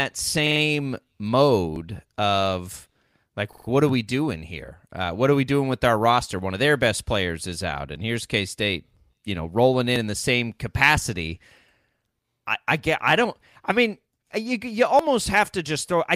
that same mode of like what are we doing here uh, what are we doing with our roster one of their best players is out and here's k-state you know rolling in in the same capacity i, I get i don't i mean you you almost have to just throw. I